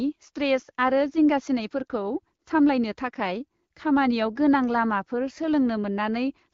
stress आरो जिंगासिनायफोरखौ सामलायनो थाखाय खामानियाव गोनां लामाफोर सोलोंनो मोन्नानै